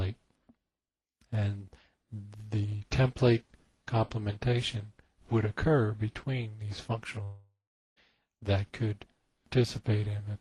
and the template complementation would occur between these functional that could participate in the